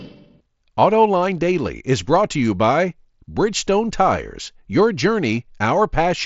AutoLine Daily is brought to you by Bridgestone Tires, your journey, our passion.